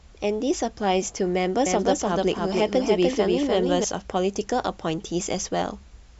and this applies to members of the public who happen to be family members of political appointees as well